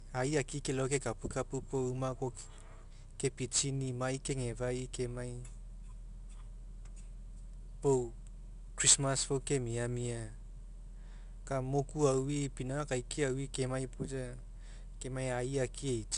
ai akii kelao kekapukaou una kepitsini'i mai kegefa kemai, pau christmas fou kemiamia moku aui pinauga akaikia aui kemai puo isa kemai aii akii e'i tsi